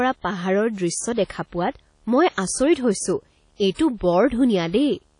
পৰা পাহাৰৰ দৃশ্য দেখা পোৱাত মই আচৰিত হৈছোঁ। এইটো বৰ ধুনীয়া দেই!